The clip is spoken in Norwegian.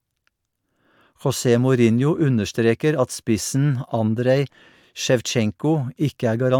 José Mourinho understreker at spissen Andrej Sjevtsjenko ikke er